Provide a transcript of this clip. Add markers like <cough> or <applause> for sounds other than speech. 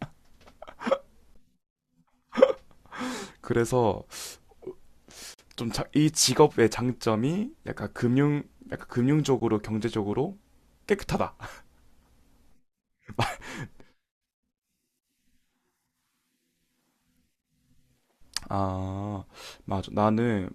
<laughs> 그래서 좀 이 직업의 장점이 약간 금융 약간 금융적으로 경제적으로 깨끗하다. <laughs> 아 맞아 나는